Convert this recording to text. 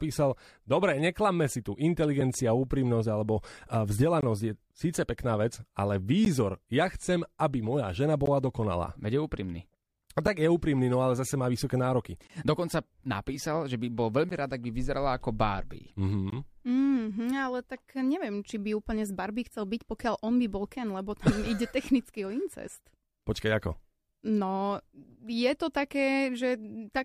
napísal Dobre, neklamme si tu. Inteligencia, úprimnosť alebo vzdelanosť je síce pekná vec, ale výzor. Ja chcem, aby moja žena bola dokonalá. Veď je úprimný. A tak je úprimný, no ale zase má vysoké nároky. Dokonca napísal, že by bol veľmi rád, ak by vyzerala ako Barbie. Mm-hmm. Mm-hmm, ale tak neviem, či by úplne z Barbie chcel byť, pokiaľ on by bol Ken, lebo tam ide technicky o incest. Počkaj, ako? No, je to také, že taká